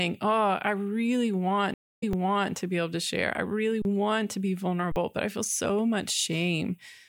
saying, "Oh, I really want to be able to share. I really want to be vulnerable, but I feel so much shame."